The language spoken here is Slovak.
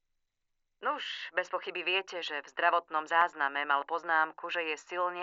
Nuž, bez pochyby viete, že v zdravotnom zázname mal poznámku, že je silne